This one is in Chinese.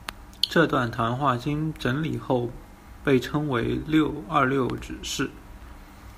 这段谈话经整理后被称为《六·二六指示》。